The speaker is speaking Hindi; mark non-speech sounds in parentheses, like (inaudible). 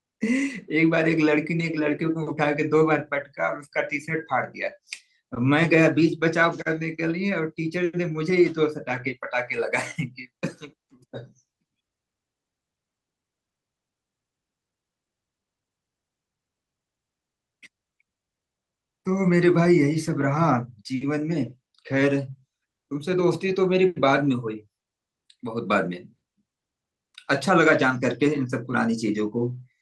(laughs) एक बार एक लड़की ने एक लड़के को उठा के दो बार पटका और उसका टी शर्ट फाड़ दिया मैं गया बीच बचाव करने के लिए और टीचर ने मुझे ही दो सटाके पटाके लगाए (laughs) कि तो मेरे भाई यही सब रहा जीवन में खैर तुमसे दोस्ती तो मेरी बाद में हुई बहुत बाद में अच्छा लगा जान करके इन सब पुरानी चीजों को